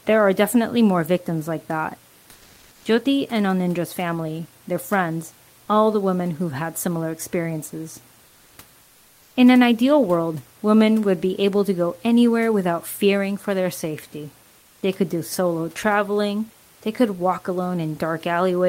There are definitely more victims like that. Jyoti and Avnindra's family, their friends, all the women who've had similar experiences. In an ideal world, women would be able to go anywhere without fearing for their safety. They could do solo traveling, they could walk alone in dark alleyways,